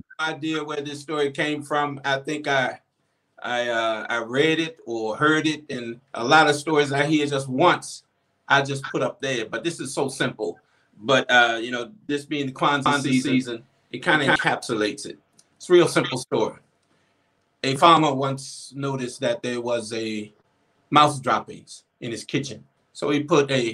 idea where this story came from. I think I I uh, I read it or heard it, and a lot of stories I hear just once. I just put up there, but this is so simple. But uh, you know, this being the Kwanzaa season, it kind of encapsulates it. It's a real simple story. A farmer once noticed that there was a mouse droppings in his kitchen. So he put a